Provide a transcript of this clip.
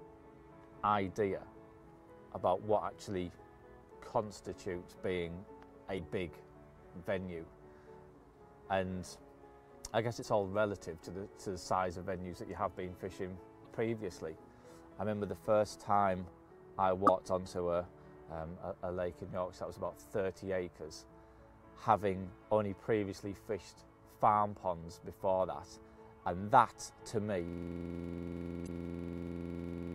idea about what actually constitutes being a big venue. And I guess it's all relative to the, to the size of venues that you have been fishing previously. I remember the first time I walked onto a, um, a, a, lake in Yorkshire that was about 30 acres, having only previously fished farm ponds before that. And that to me